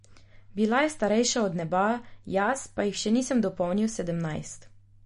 Bila je starejša od neba, jaz pa jih še nisem dopolnil sedemnajst.